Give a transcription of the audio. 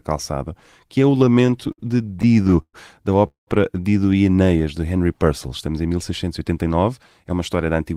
calçada, que é o Lamento de Dido, da ópera Dido e Enéas, de Henry Purcell. Estamos em 1689, é uma história da